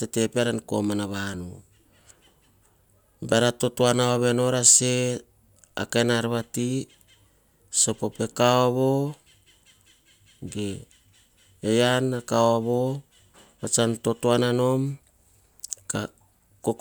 tete piara en vanu. Bare a totoana ovenora ar vati sopo pekaovo ge ean ve kaovo. Pa tsa totoana nom. Kakokomana